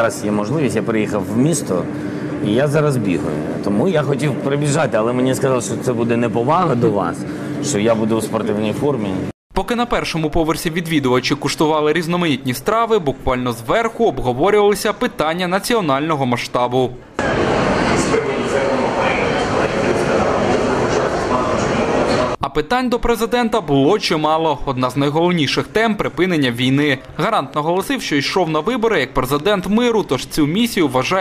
Зараз є можливість, я переїхав в місто. І я зараз бігаю, тому я хотів прибіжати, але мені сказали, що це буде неповага до вас, що я буду у спортивній формі. Поки на першому поверсі відвідувачі куштували різноманітні страви, буквально зверху обговорювалися питання національного масштабу. А питань до президента було чимало. Одна з найголовніших тем припинення війни. Гарант наголосив, що йшов на вибори як президент миру, тож цю місію вважає